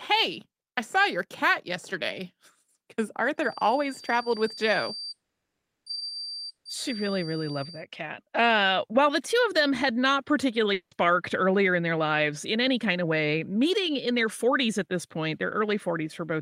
Hey, I saw your cat yesterday. Because Arthur always traveled with Joe. She really, really loved that cat. Uh, while the two of them had not particularly sparked earlier in their lives in any kind of way, meeting in their 40s at this point, their early 40s for both